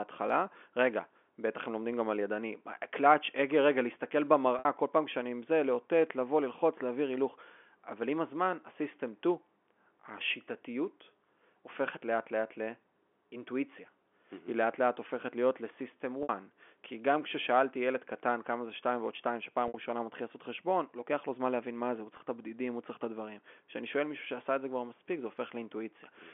בהתחלה, רגע, בטח הם לומדים גם על ידני. קלאץ', הגה, רגע, להסתכל במראה כל פעם כשאני עם זה, לאותת, לבוא, ללחוץ, להעביר הילוך. אבל עם הזמן, הסיסטם 2, השיטתיות, הופכת לאט לאט לאינטואיציה. Mm-hmm. היא לאט לאט הופכת להיות לסיסטם 1. כי גם כששאלתי ילד קטן כמה זה 2 ועוד 2, שפעם ראשונה מתחיל לעשות חשבון, לוקח לו זמן להבין מה זה, הוא צריך את הבדידים, הוא צריך את הדברים. כשאני שואל מישהו שעשה את זה כבר מספיק, זה הופך לאינטואיציה. Mm-hmm.